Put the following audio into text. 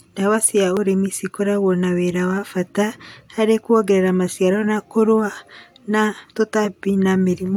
Ndawa cia ũrĩmi cikoragwo na wĩra wa bata harĩ kuongerera maciaro na kũrũa na tũtambi na mĩrĩmũ.